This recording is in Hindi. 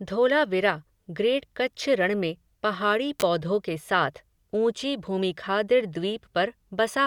धोलाविरा, ग्रेट कच्छ रण में, पहाड़ी पौधो के साथ, ऊंची भूमिखादिर द्वीप पर, बसा